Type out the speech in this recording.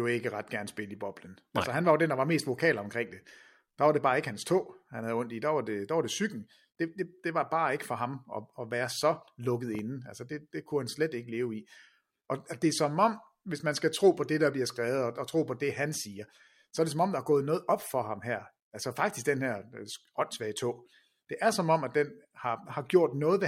jo ikke ret gerne spille i boblen. Nej. Altså han var jo den, der var mest vokal omkring det. Der var det bare ikke hans tog, han havde ondt i. Der var det, der var det psyken. Det, det, det var bare ikke for ham at, at være så lukket inde. Altså det, det kunne han slet ikke leve i. Og det er som om, hvis man skal tro på det, der bliver skrevet, og, og tro på det, han siger, så er det som om, der er gået noget op for ham her. Altså faktisk den her øh, åndssvage tog. Det er som om, at den har, har gjort noget ved